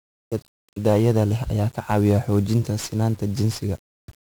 Dalagga tayada leh ayaa ka caawiya xoojinta sinnaanta jinsiga.